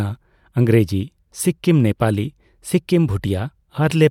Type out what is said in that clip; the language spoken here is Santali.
ᱤᱝᱨᱮᱡᱤ, ᱥᱤᱠᱠᱤᱢ ᱱᱮᱯᱟᱞᱤ, ᱥᱤᱠᱠᱤᱢ (ᱵᱷᱴᱤᱭᱟ) ᱟᱨ